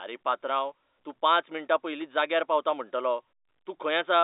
आरे पात्रांव, तूं पांच मिण्टां पयलींच जाग्यार पावता म्हणटलो. तूं खंय आसा?